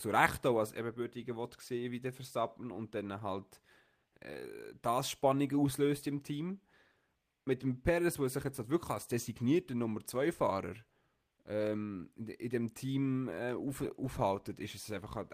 zu Recht auch als Ebenbürtiger gesehen wie der Verstappen und dann halt äh, das Spannung auslöst im Team. Mit dem Perez, der sich jetzt halt wirklich als designierter Nummer 2 Fahrer ähm, in, in dem Team äh, auf, aufhaltet, ist es einfach halt